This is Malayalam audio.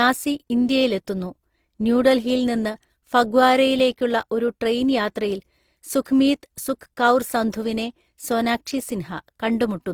ജാസ്സി ഇന്ത്യയിലെത്തുന്നു, ന്യൂഡൽഹിയിൽ നിന്ന് ഫഗ്വാരയിലേക്കുള്ള ഒരു ട്രെയിൻ യാത്രയിൽ സുഖ്മീത് സുഖ് കൗർ സന്ധുവിനെ (സോനാക്ഷി സിൻഹ) കണ്ടുമുട്ടുന്നു.